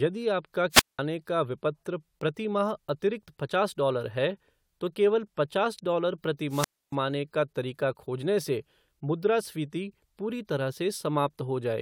यदि आपका किराने का विपत्र प्रति माह अतिरिक्त पचास डॉलर है, तो केवल पचास डॉलर प्रति कमाने का तरीका खोजने से मुद्रास्फीति पूरी तरह से समाप्त हो जाएगी।